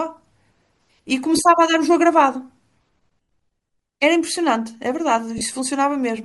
e começava a dar o jogo gravado. Era impressionante, é verdade, isso funcionava mesmo.